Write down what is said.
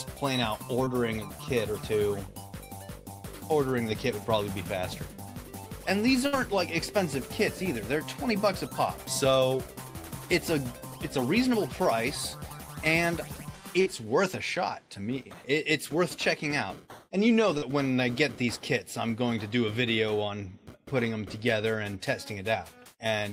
plain out ordering a kit or two, ordering the kit would probably be faster. And these aren't like expensive kits either. They're 20 bucks a pop. So it's a it's a reasonable price and it's worth a shot to me. It, it's worth checking out. And you know that when I get these kits, I'm going to do a video on putting them together and testing it out, and